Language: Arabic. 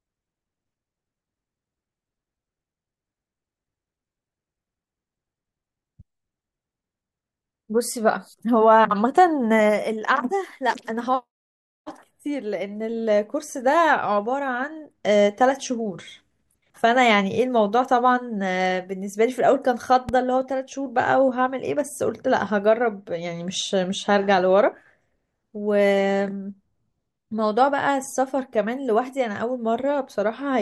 بصي بقى هو عامة القعدة لا انا كتير لان الكورس ده عبارة عن آه، تلات شهور فانا يعني ايه الموضوع طبعا آه، بالنسبة لي في الاول كان خضة اللي هو تلات شهور بقى وهعمل ايه بس قلت لا هجرب يعني مش مش هرجع لورا وموضوع بقى السفر كمان لوحدي انا اول مرة بصراحة